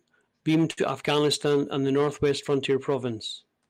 beamed to Afghanistan and the North-West Frontier Province.